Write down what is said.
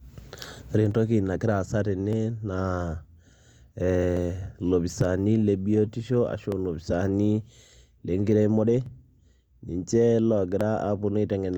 Ore entoki nagira aasa tene naa ee iloposani lebiotisho ashu lopisani lenkiremore, ninche ogira aponu aitengen